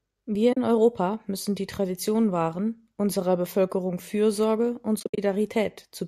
Wir in Europa müssen die Tradition wahren, unserer Bevölkerung Fürsorge und Solidarität zu